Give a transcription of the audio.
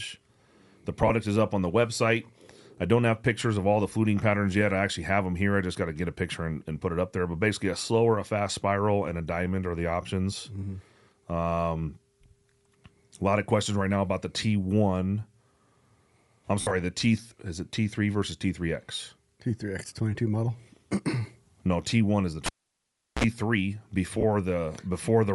the product is up on the website. I don't have pictures of all the fluting patterns yet. I actually have them here. I just got to get a picture and, and, put it up there. But basically, a slower, a fast spiral, and a diamond are the options. Mm-hmm. Um, a lot of questions right now about the T1. I'm sorry, the T is it T3 versus T3X? T3X 22 model. no, T1 is the T3 before the before the